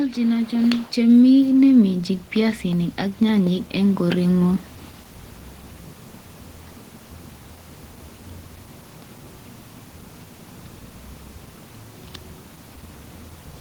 Kelchin ochon chemi ineminjin piaisinik ak nyanyik en koreng'wong'.?